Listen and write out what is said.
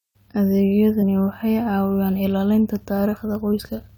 Adeegyadani waxay caawiyaan ilaalinta taariikhda qoyska.